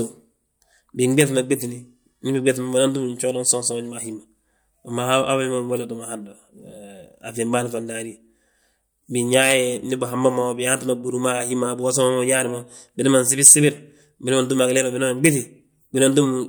binɓéŧi ma ɓéŧini. Ndi biɓéŧi mo binan túm gjoraŋ gsonsoonji ma a hí ma ma, mbo habe bângi bà loti mo hando, a fiim bâan fo ndaani. Biyaaye, ndi bihab ma mo, biyaanti mo ɓúr ma a hí, biwosa ma mo añaan mo, binan ma sibirsibir. Bimanan túmi a gileer bimanan ɓéŧi, binan túm